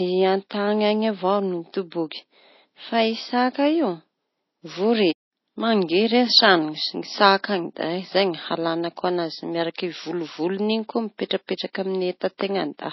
an-tany avao no mitoboky fa i saka voretsy mangery ngery an-traño n, ny saka iñy da zay ny halaña ko an'azy miaraky volovolony iñy mipetrapetraka amy entanteña da